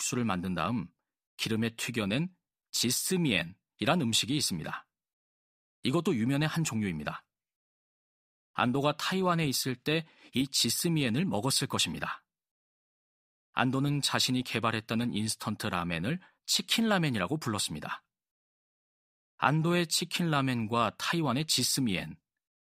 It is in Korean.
국수를 만든 다음 기름에 튀겨낸 지스미엔이란 음식이 있습니다. 이것도 유면의 한 종류입니다. 안도가 타이완에 있을 때 이 지스미엔을 먹었을 것입니다. 안도는 자신이 개발했다는 인스턴트 라멘을 치킨 라멘이라고 불렀습니다. 안도의 치킨 라멘과 타이완의 지스미엔.